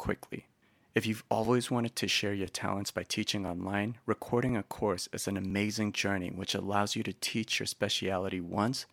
quickly. If you've always wanted to share your talents by teaching online, recording a course is an amazing journey which allows you to teach your specialty once